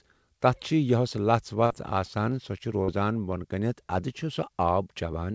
تَتھ چھِ یَۄس لَژھ وَژھ چھِ آسان سۄ چھِ روزان بوٚن کُنَتھ اَدٕ چھُ سُہ آب چٮ۪وان